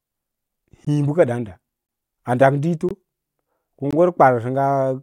hiĩ bəka dǎǎnda a ɗaj diito ko ngə wər kware sə ngaa